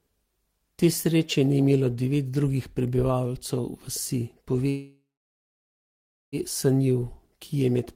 Te sreče ni imelo devet drugih prebivalcev vasi, pove Sanjiv, ki je med